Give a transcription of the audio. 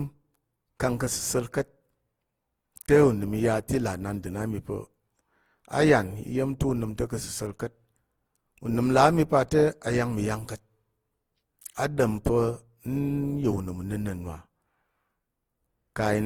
kang ka̱ səsa̱l ka̱t te, unəm i ya te i là nnandər a mi pa̱ ayan iya̱m ta̱ u nəm te ka̱ səsa̱l ka̱t. Unəm a là a mi pa̱ te ayang mi yang ka̱t, a ɗom pa̱ n yà unəm unəna̱n wa ka i